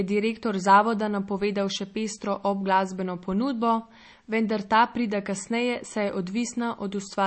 direktor zavoda napovedal še pestro obglasbeno ponudbo, vendar ta pride kasneje, saj je odvisna od